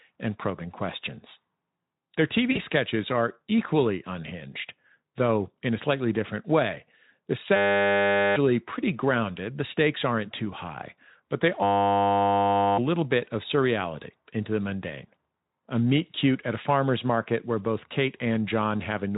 and probing questions. Their TV sketches are equally unhinged, though in a slightly different way. The settings usually pretty grounded, the stakes aren't too high, but they little bit of surreality into the mundane. A meet cute at a farmer's market where both Kate and John have